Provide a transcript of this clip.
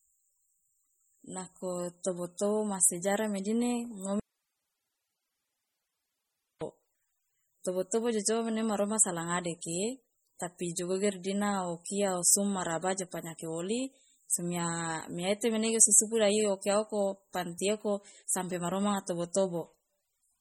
nako tobo tobo ma sejarah me dine ngomi tobo tobo ijojoma maromanga salangadeke tapi jogogere dina okia sum maraba ja panyake oli so mia ete menege osi supu dai okia oko pante oko sampe ma romanga tobo tobo.